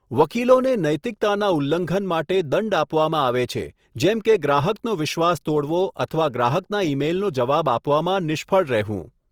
વકીલોને નૈતિકતાના ઉલ્લંઘન માટે દંડ આપવામાં આવે છે, જેમ કે ગ્રાહકનો વિશ્વાસ તોડવો અથવા ગ્રાહકના ઈમેઈલનો જવાબ આપવામાં નિષ્ફળ રહેવું.